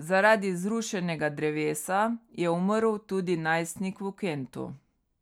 Zaradi zrušenega drevesa je umrl tudi najstnik v Kentu.